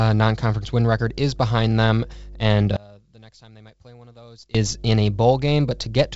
uh, non-conference win record is behind them, and uh, the next time they might play one of those is in a bowl game. But to get